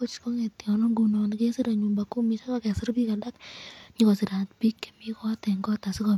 kongetyonu ngunon kesire nyumba kumi sipakesir bik alak nyokosirat bik chemi kot en kot sikopit